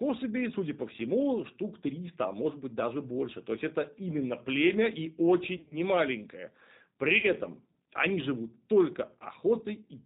особей, судя по всему, штук 300, а может быть даже больше. То есть это именно племя и очень немаленькое. При этом они живут только охотой и